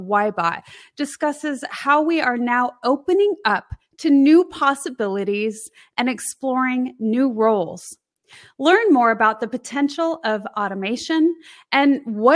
YBot, discusses how we are now opening up to new possibilities and exploring new roles. Learn more about the potential of automation and what